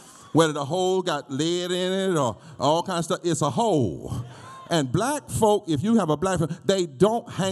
whether the hole got lead in it or all kinds of stuff, it's a hole. And black folk, if you have a black folk, they don't hang